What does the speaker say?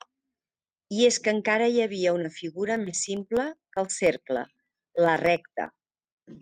I és que encara hi havia una figura més simple que el cercle: la recta.